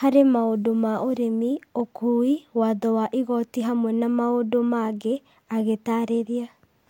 harĩ maũndũ ma ũrĩmi, ũkuui, watho wa igoti hamwe na maũndũ mangĩ, agĩtaarĩria.